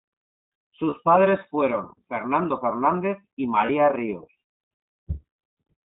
Sus padres fueron Fernando Fernández y María Ríos.